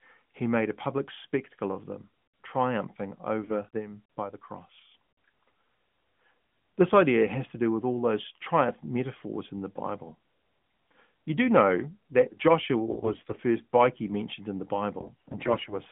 he made a public spectacle of them, triumphing over them by the cross. This idea has to do with all those triumph metaphors in the Bible. You do know that Joshua was the first bikey mentioned in the Bible in Joshua